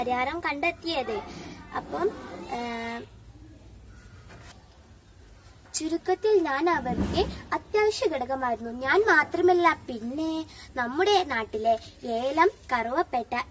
പരിഹാരം കണ്ടെത്തിയത് അപ്പം ചുരുക്കത്തിൽ ഞാൻ അവർക്ക് അത്യാവശ്യ ഘടകമായിരുന്നു ഞാൻ മാത്രമല്ല പിന്നെ നമ്മുടെ നാട്ടിലെ ഏലം കറുവപ്പെട്ട